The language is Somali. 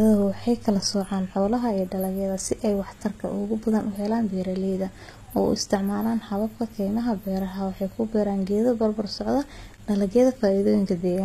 waxay kala soocaan xoolaha iyo dalagyada si ay waxtarka ugu badan u helaan. Beeralayda oo isticmaalaya hababka kaymaha beeraha waxay ku beeraan geedo barbar socda dalagyada faa'iidooyinka deegaanka.